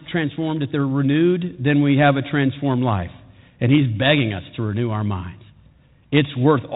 transformed, if they're renewed, then we have a transformed life. And he's begging us to renew our minds. It's worth